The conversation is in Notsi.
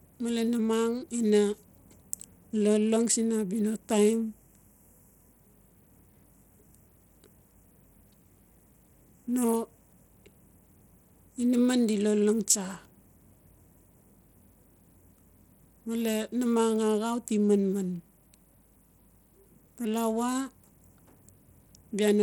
male namang in lolong siin a bia no taim no inaman di lolong tsa. Male namang axau ti manman talawa bia